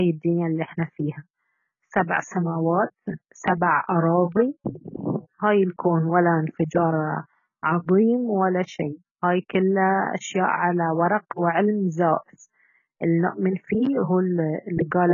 هذه الدينا الي احنا فيها سبع سماوات سبع أراضي هاي الكون ولا انفجار عظيم ولا شيء هاي كله أشياء على ورق وعلم زائف الي نؤمن فيه هو الي قاله